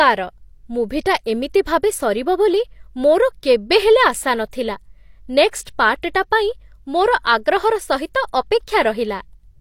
ମୁଭିଟା ଏମିତି ଭାବେ ସରିବ ବୋଲି ମୋର କେବେ ହେଲେ ଆଶା ନଥିଲା । ନେକ୍ସ୍‌ଟ୍ ପାର୍ଟ୍‌ଟା ପାଇଁ ମୋର ଆଗ୍ରହର ସହିତ ଅପେକ୍ଷା ରହିଲା